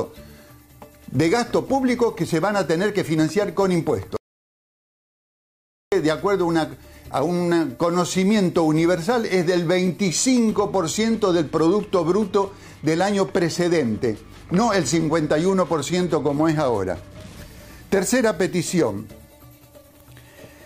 de gasto público que se van a tener que financiar con impuestos. de acuerdo a, un conocimiento universal, es del 25% del Producto Bruto del año precedente, no el 51% como es ahora. Tercera petición,